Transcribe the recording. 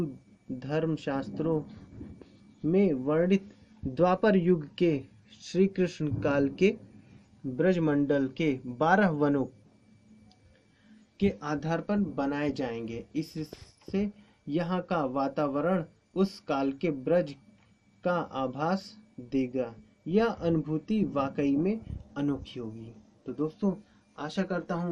धर्मशास्त्रों में वर्णित द्वापर युग के श्री कृष्ण काल के ब्रजमंडल के बारह वनों के आधार पर बनाए जाएंगे इससे यहाँ का वातावरण उस काल के ब्रज का आभास देगा यह अनुभूति वाकई में अनोखी होगी तो दोस्तों आशा करता हूँ